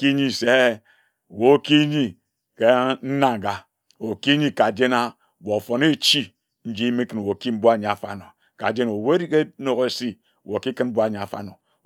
ki nyi se wae oki nyi ka nnaga oki nyi kajena wae ofone echi nji me kin wae okiyim mbui anyi afanor ka jen ebu erige enok esi wae okikun mbui anyi afarnor